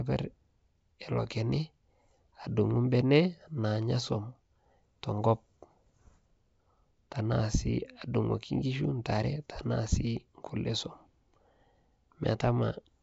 nkeper eiloo kenii adunguu mbenee nanyaa som tonkop, tanaa sii adungokii nkishuu ntaree tanaa sii nkulie som, metamaa